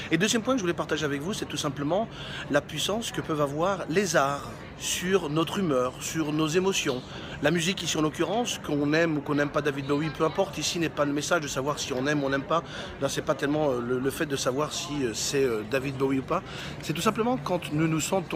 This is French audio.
Et deuxième point que je voulais partager avec vous, c'est tout simplement la puissance que peuvent avoir les arts sur notre humeur, sur nos émotions. La musique ici en l'occurrence, qu'on aime ou qu'on n'aime pas David Bowie, peu importe, ici n'est pas le message de savoir si on aime ou on n'aime pas. Là, c'est pas tellement euh, le, fait de savoir si euh, c'est euh, David Bowie ou pas. C'est tout simplement quand nous nous sentons